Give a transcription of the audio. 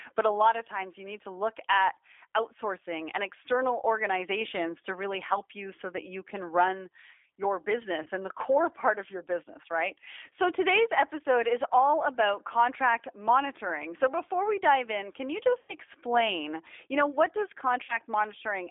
But a lot of times you need to look at outsourcing and external organizations to really help you so that you can run your business and the core part of your business, right? So today's episode is all about contract monitoring. So before we dive in, can you just explain, you know, what does contract monitoring